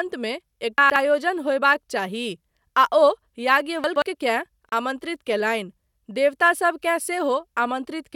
प्रान्तमे एकटा आयोजन होयबाक चाही आ ओ याज्ञवल्क्यकेँ आमन्त्रित कयलनि, देवतासबकेँ सेहो आमन्त्रित